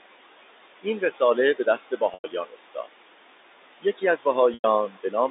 این رساله به دست بهایان افتاد یکی از بهایان به نام